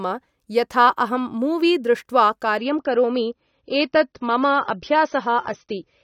यथा अहं मूवी दृष्ट्वा कार्यं करोमि एतत् मम अभ्यासः अस्ति